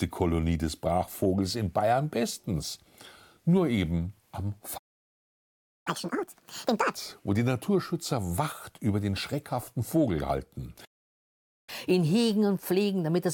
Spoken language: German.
Kolonie des Brachvogels in Bayern bestens. Nur eben am falschen Ort. Denn dort, wo die Naturschützer Wacht über den schreckhaften Vogel halten, ihn hegen und pflegen, damit er